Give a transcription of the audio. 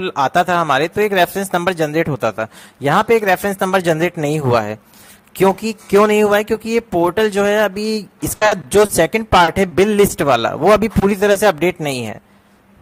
आता था हमारे तो एक रेफरेंस नंबर जनरेट होता था यहाँ पे एक रेफरेंस नंबर जनरेट नहीं हुआ है क्योंकि क्यों नहीं हुआ है क्योंकि ये पोर्टल जो है अभी इसका जो सेकंड पार्ट है बिल लिस्ट वाला वो अभी पूरी तरह से अपडेट नहीं है